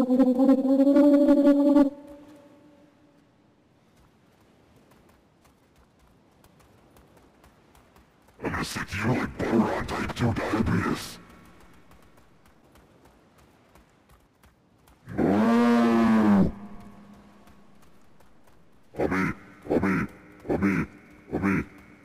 gonna stick to you like Butteron type 2 diabetes.